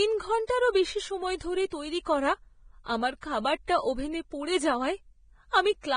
তিন ঘন্টারও বেশি সময় ধরে তৈরি করা আমার খাবারটা ওভেনে পুড়ে যাওয়ায়, আমি